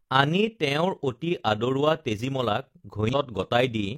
আনি তেওঁৰ অতি আদৰুৱা তেজীমলাক হাতত গতাই দি